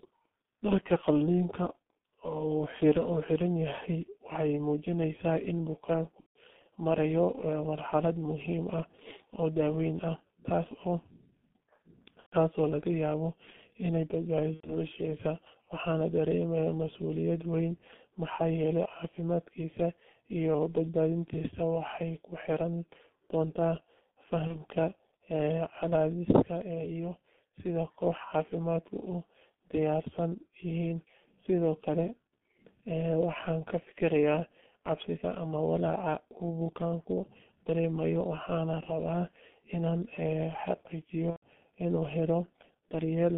Dharka qalliinka oo uu xiran yahay waxay muujinaysaa in bukaanku marayo marxalad muhiim ah oo daaweyn ah, taasoo laga yaabo inay badbaadiso noloshiisa. Waxaan dareemayaa mas'uuliyad weyn, maxaa yeelay caafimaadkiisa iyo badbaadadiisu waxay ku xirnaan doontaa fahamkayga xaaladdiisa iyo sida koox caafimaadku u diyaarsan yihiin. Sidoo kale, waxaan ka fiirsanayaa cabsida ama walaaca uu bukaanku dareemayo, waxaanan rabaa inaan xaqiijiyo inuu helo daryeel